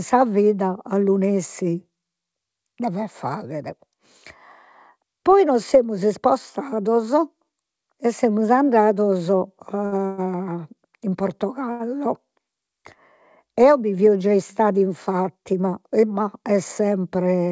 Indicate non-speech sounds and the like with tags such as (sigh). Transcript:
sa vida assunessi deve faghere. Poi nos semus ispostados e semus andados a in Portogallo, eo bi fio già istada in Fatima e (hesitation) est sempre